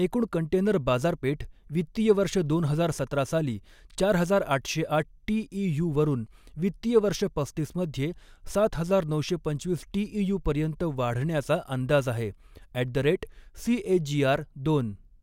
एकूण कंटेनर बाजारपेठ वित्तीय वर्ष दोन हजार सतरा साली चार हजार आठशे आठ टीईयूवरून वित्तीय वर्ष पस्तीस मध्ये सात हजार नऊशे पंचवीस टीईयूपर्यंत वाढण्याचा अंदाज आहे, ॲट द रेट सीएजीआर दोन.